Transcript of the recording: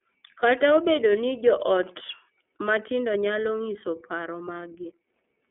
Kata obedo ni jo ot matindo nyalo nyiso paro maggi .